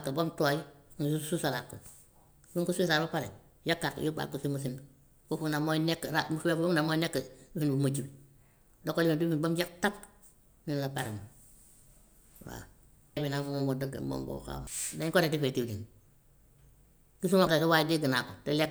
ko ba mu tooy ñu suusalaat ko, bu ñu ko suusaa ba pare yekkaat yóbbuwaat ko si machine kooku nag mooy nekk ra- bu paree foofu nag mooy nekk lim bu mujj, da koy nal diwlin bi ba mu jeex tàkk mu ne la pare na waa. dañ ko def de ba tey jii, gisuma ko sax waaye dégg naa ko te lekk